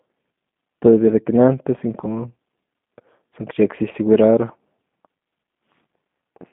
todavía ken antes inkon sank yek sisihuiraroa